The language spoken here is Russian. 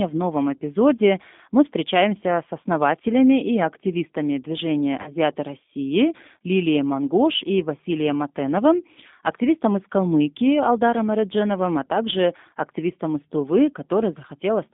в новом эпизоде мы встречаемся с основателями и активистами движения «Азиата России» Лилией Мангош и Василием Матеновым, активистом из Калмыкии Алдаром Эрадженовым, а также активистом из Тувы, который захотел